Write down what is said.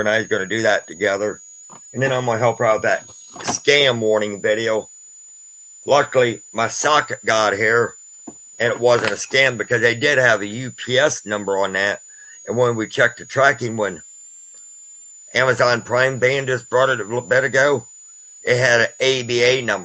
and I is going to do that together. And then I'm going to help her out with that scam warning video. Luckily, my socket got here and it wasn't a scam because they did have a UPS number on that. And when we checked the tracking, when Amazon Prime band just brought it a bit ago, it had an ABA number